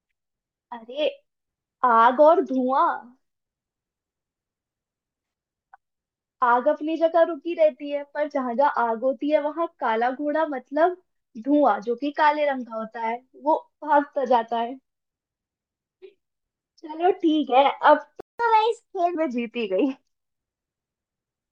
अरे आग और धुआं आग अपनी जगह रुकी रहती है पर जहां जहां आग होती है वहां काला घोड़ा मतलब धुआं जो कि काले रंग का होता है वो भागता जाता है चलो ठीक है अब तो मैं इस खेल में जीत ही गई